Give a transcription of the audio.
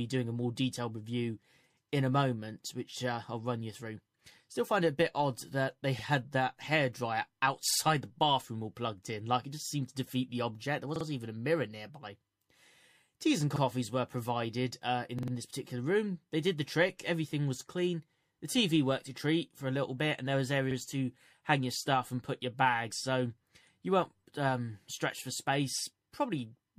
doing a more detailed review in a moment, which uh, I'll run you through. Still find it a bit odd that they had that hairdryer outside the bathroom all plugged in, like it just seemed to defeat the object. There wasn't even a mirror nearby. Teas and coffees were provided uh, in this particular room. They did the trick, everything was clean. The TV worked a treat for a little bit, and there was areas to hang your stuff and put your bags, so you weren't um, stretched for space. Probably